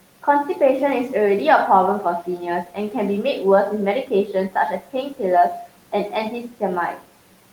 constipation is already a problem for seniors and can be made worse with medications such as painkillers and antihistamines